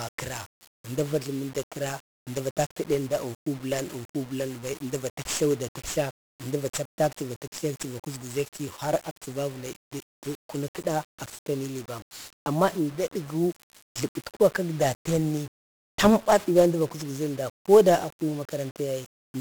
kəra, əmda vajləmu də kəra, əmda va tatkəde əmda ma ənku bəlan annku bəlanbai. ʒmda va də təktla. ʒmda va chaptakchi va təktla chi, a kuʒkuʒekchi har akchi, a kuʒkuʒekchi har akchi va vəlayi də kunuk da har dani ili bam. amma əmda udgu jləbətkuwa kak datenni tamba fiba ənda ba kusʒkuʒe əndi koda a kunu makaranta yaye,